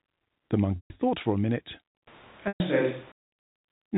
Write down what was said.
The monkey thought for a minute said,